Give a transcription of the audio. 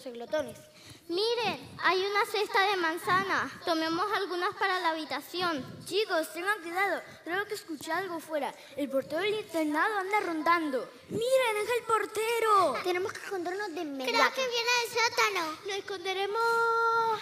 ser glotones. Miren, hay una cesta de manzana! Tomemos algunas para la habitación. Chicos, tengan cuidado. Creo que escuché algo fuera. El portero del internado anda rondando. ¡Miren, es el portero! Ah. Tenemos que escondernos de inmediato. Creo que viene del sótano. Lo esconderemos